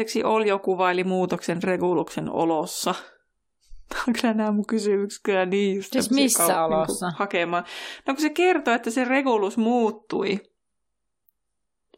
Oljo kuvaili muutoksen Reguluksen olossa? on kyllä nämä mun kysymykset kyllä niin just siis missä kautta, niinku olossa? Niin hakemaan. No kun se kertoo, että se Regulus muuttui